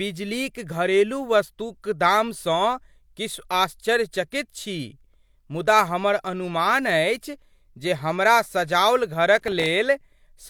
बिजलीक घरेलू वस्तुक दामसँ किछु आश्चर्यचकित छी, मुदा हमर अनुमान अछि जे हमरा सजाओल घरक लेल